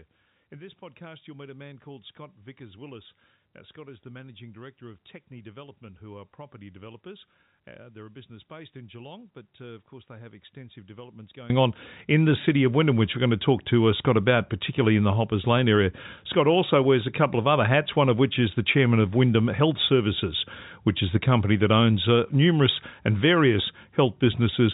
In this podcast, you'll meet a man called Scott Vickers Willis. Now, Scott is the managing director of Techne Development, who are property developers. Uh, they're a business based in Geelong, but uh, of course, they have extensive developments going on in the city of Wyndham, which we're going to talk to uh, Scott about, particularly in the Hoppers Lane area. Scott also wears a couple of other hats, one of which is the chairman of Wyndham Health Services, which is the company that owns uh, numerous and various health businesses